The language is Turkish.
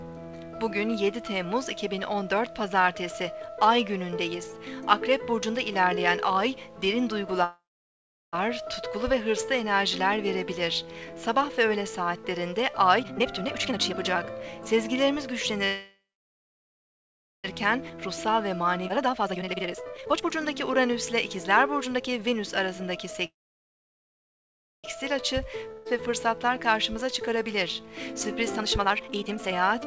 Bugün 7 Temmuz 2014 Pazartesi, Ay günündeyiz. Akrep Burcu'nda ilerleyen Ay, derin duygular, tutkulu ve hırslı enerjiler verebilir. Sabah ve öğle saatlerinde Ay, Neptün'le üçgen açı yapacak. Sezgilerimiz güçlenirken ruhsal ve manevi konulara daha fazla yönelebiliriz. Koç burcundaki Uranüs ile İkizler burcundaki Venüs arasındaki seksil açı sürpriz şans ve fırsatlar karşımıza çıkarabilir. Sürpriz tanışmalar, eğitim, seyahat